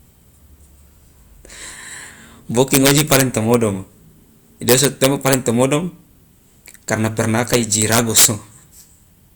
boki ngoji paling tomodongo idoa so totemo paling tomodongo karna pernaka iji ragoso